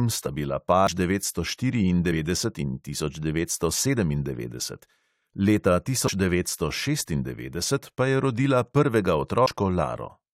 sta bila par devetsto štiriindevetdeset in tisoč devetsto sedemindevetdeset, leta tisoč devetsto šestindevetdeset pa je rodila prvega otroka punčko laro.